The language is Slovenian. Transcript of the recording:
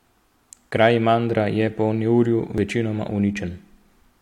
Kraj Mandra je po neurju večinoma uničen.